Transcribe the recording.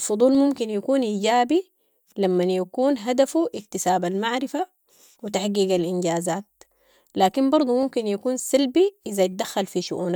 الفضول ممكن يكون ايجابي، لمن يكون هدفو اكتساب المعرفة و تحقيق الانجازات، لكن برضو ممكن يكون سلبي، اذا اتدخل في شئون